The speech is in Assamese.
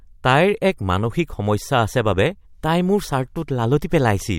তাইৰ এক মানসিক সমস্যা আছে বাবে তাই মোৰ ছাৰ্টটোত লালটি পেলাইছিল।